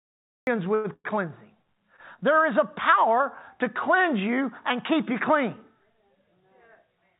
always begins with cleansing. There is a power to cleanse you and keep you clean.